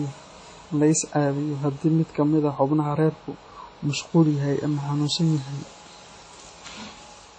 in la is-caawiyo haddii mid ka mid ah xubnaha reerka uu mashquul yahay ama xanuunsan yahay.